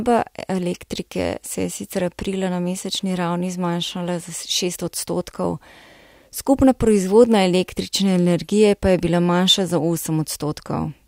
elektrike se je sicer aprila na mesečni ravni zmanjšala za šest odstotkov, skupna proizvodnja električne energije pa je bila manjša za osem odstotkov.